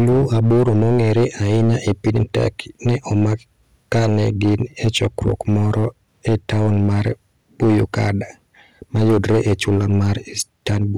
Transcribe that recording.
Joluo aboro mong'ere ahinya e piny Turkey ne omak kane gin e chokruok moro e taon mar Buyukada, mayudore e chula mar Istanbul.